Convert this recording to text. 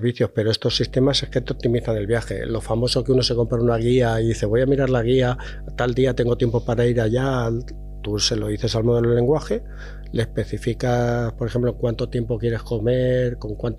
servicios, pero estos sistemas es que te optimizan el viaje. Lo famoso que uno se compra una guía y dice, voy a mirar la guía, tal día tengo tiempo para ir allá. Tú se lo dices al modelo de lenguaje, le especificas, por ejemplo, cuánto tiempo quieres comer, con cuánta